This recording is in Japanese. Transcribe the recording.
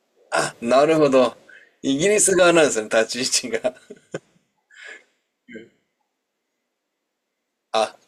あ、なるほど。イギリス側なんですね、立ち位置が。あ、